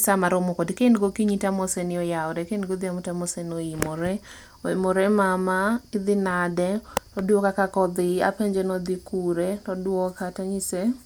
sa marome kode. Kaen gokinyi tamose ni oyawore, kaen godhiambo tamose ni oimore. Oimore mama, idhi nade? Odwoka kakodhi, apenje nodhi kure? Todwoka tang'ise,